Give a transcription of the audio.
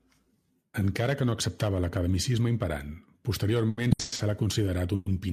Encara que no acceptava l'academicisme imperant, posteriorment se l'ha considerat un